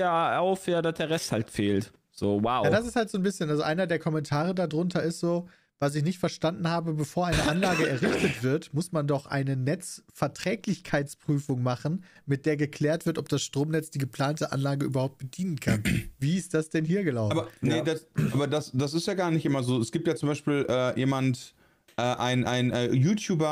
dir auf, ja, dass der Rest halt fehlt. So, wow. Ja, das ist halt so ein bisschen, also einer der Kommentare darunter ist so, was ich nicht verstanden habe, bevor eine Anlage errichtet wird, muss man doch eine Netzverträglichkeitsprüfung machen, mit der geklärt wird, ob das Stromnetz die geplante Anlage überhaupt bedienen kann. Wie ist das denn hier gelaufen? Aber, nee, ja. das, aber das, das ist ja gar nicht immer so. Es gibt ja zum Beispiel äh, jemand, äh, ein, ein äh, YouTuber,